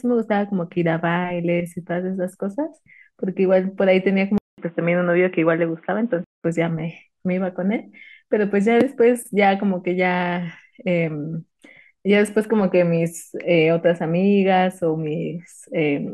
sí me gustaba como que ir a bailes y todas esas cosas, porque igual por ahí tenía como que pues también un novio que igual le gustaba, entonces pues ya me, me iba con él, pero pues ya después ya como que ya, em, ya después como que mis eh, otras amigas o mis, eh,